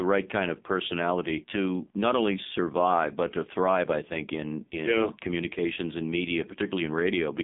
right kind of personality to not only survive but to thrive. I think in in yeah. communications and media, particularly in radio,